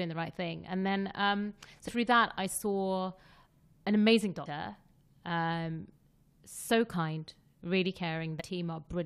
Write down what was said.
doing the right thing. And then um, so through that, I saw an amazing doctor, um, so kind, really caring. Their team are